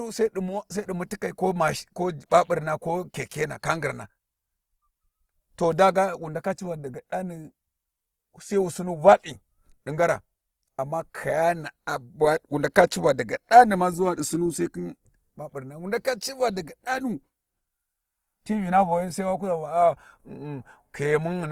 sai di mo sai di mutikai ko mash ko baburna ko kekena kangirnai toda ga wu ndaka civa da ga dani, sai wu sanu valth di ngara, amma kayanaa wa wu ndaka civa da ga dani di sinu sai khin baburna wu ndaka civa da ga da nuti vinavvu wayu sai wa kuza va aa "um um "khiye mum hyena